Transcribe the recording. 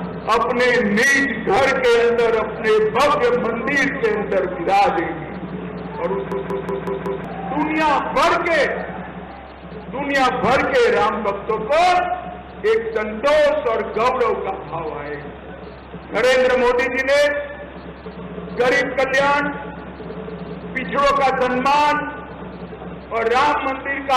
अपने निज घर के अंदर अपने भव्य मंदिर के अंदर देगी और उस दुनिया भर के दुनिया भर के राम भक्तों को एक संतोष और गौरव का भाव आएगा नरेंद्र मोदी जी ने गरीब कल्याण पिछड़ों का सम्मान और राम मंदिर का